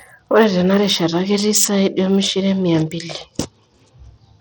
Ore tenarishata ketii saidi omishire 200.